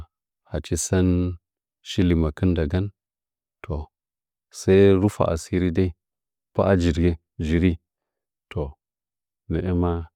achi səən shi lɨmakɨn nda gən to səə rufa asiridəi, pa'a zhiri zhiri toh nə'ə ma